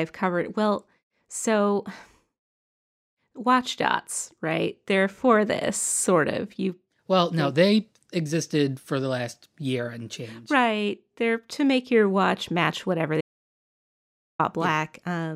I've covered. Well, so watch dots, right? They're for this, sort of. You well, no, they existed for the last year and change. Right. They're to make your watch match whatever. They bought black. Yeah.